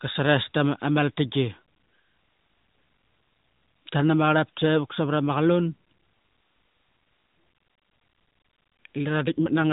Dakasa resta maltain. Tarl na ma qarlapki sevuk savarama qalun. Lira raditmat nangat